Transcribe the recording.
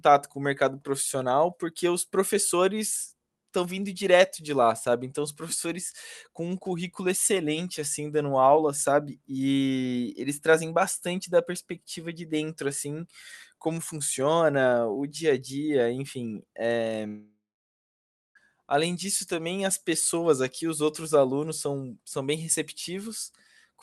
contato com o mercado profissional, porque os professores estão vindo direto de lá, sabe? Então, os professores com um currículo excelente, assim, dando aula, sabe? E eles trazem bastante da perspectiva de dentro, assim, como funciona, o dia a dia, enfim, é, Além disso, também as pessoas aqui, os outros alunos, são, são bem receptivos.